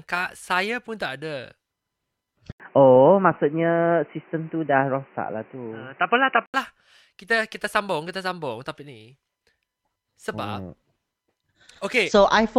kak saya pun tak ada. Oh, maksudnya sistem tu dah rosak lah tu. Uh, tak apalah, tak apalah. Kita kita sambung, kita sambung Tapi ni. Sebab hmm. Okay. So iPhone,